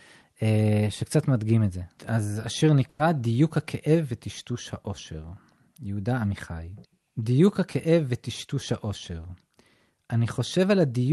uh, שקצת מדגים את זה. אז השיר נקרא דיוק הכאב וטשטוש האושר, יהודה עמיחי. דיוק הכאב וטשטוש האושר. אני חושב על הדיוק